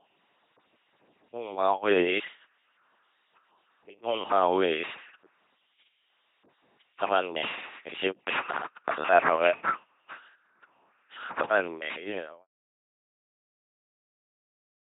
bun ma weyi, aba ni yi bɛna a lara wɛna, aba ni yi ɛɛ wa ɲuu wɛbera, aniyi wa